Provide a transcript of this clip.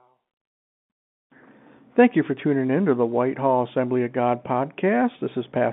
now. Thank you for tuning in to the Whitehall Assembly of God podcast. This is Pastor